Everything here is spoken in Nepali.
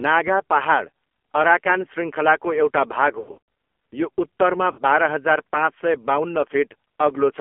नागा पाहाड अराकान शृङ्खलाको एउटा भाग हो, यो उत्तरमा बाह्र हजार पाँच सय बाउन्न फिट अग्लो